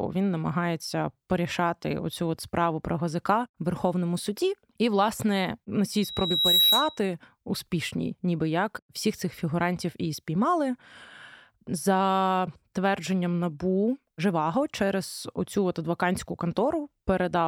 він намагається порішати оцю от справу про ГЗК в Верховному суді. І, власне, на цій спробі порішати успішній, ніби як всіх цих фігурантів і спіймали. За твердженням набу Живаго через оцю от адвоканську контору передав